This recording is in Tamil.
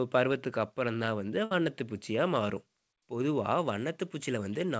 பருவத்துக்கு அப்புறம் தான் வந்து வண்ணத்து பூச்சியாக மாறும் பொதுவாக வண்ணத்து பூச்சியில் வந்து